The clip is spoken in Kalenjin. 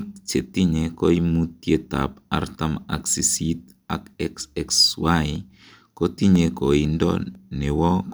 chetinye koimutietab artam ak sisit ak XXY ko tinye koindo newo